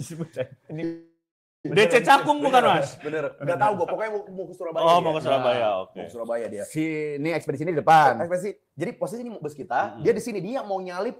disebut ini bener, DC Cakung bener, bukan mas? Bener. Enggak tahu gua, pokoknya mau, mau ke Surabaya. Oh, dia. mau ke Surabaya. Nah, Oke. Okay. Mau ke Surabaya dia. Si ini ekspedisi ini di depan. Ekspedisi jadi posisi ini bus kita, mm-hmm. dia di sini dia mau nyalip